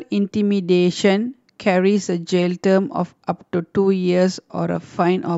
intimidation carries a jail term of up to two years or a fine or